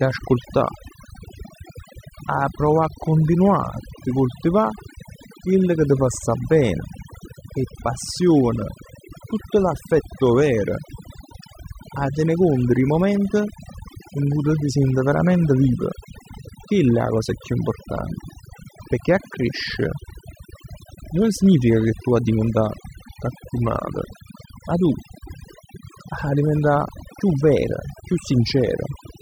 t' ascoltà. 'A provà a continuà a ti coltivà chell ca t' fa sta ben 'e passion. Tutt l'affetto over. 'A tenè cont d' 'e mument in cui tu t' sient verament viv. Chell è 'a cosa chiù important. Pecchè a cresc non significa che tu 'a diventà coccun'ato, ma tu 'a diventà chiù ver, chiù sincer.